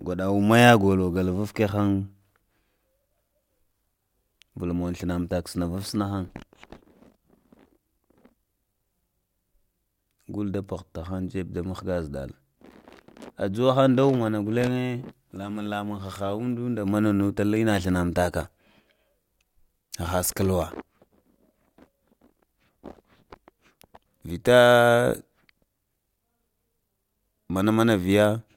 gwaɗa umaya go slo kehan gul man snatahan gul mn thlana makan sna vuntahan gul ta puh tahan da mahgah zə ɗal a a juwahan ndawama guleyen lamun lamun haha ududa mananata asuna mtaka, aha skulwa, vita a mana mana viga